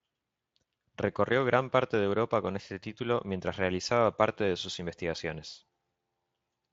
Recorrió gran parte de Europa con este título mientras realizaba parte de sus investigaciones.